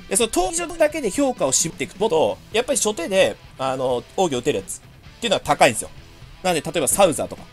で、その闘技場だけで評価を絞っていくと、やっぱり初手で、あの、奥義を打てるやつっていうのは高いんですよ。なんで、例えばサウザーとか、